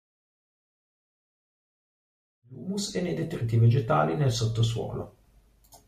Le larve, invece, si sviluppano nell'humus e nei detriti vegetali nel sottosuolo.